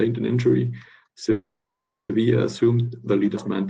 an injury, Sevilla assumed the leader's mantle,